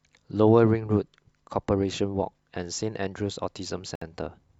Lower Ring Road Corporation Walk and Saint Andrew's Autism Centre